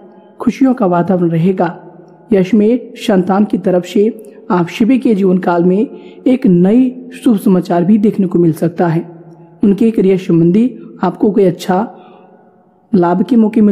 खुशियों का वातावरण रहेगा यश में संतान की तरफ से आप सभी के जीवन काल में एक नई शुभ समाचार भी देखने को मिल सकता है उनके करियर संबंधी आपको कोई अच्छा लाभ के मौके मिल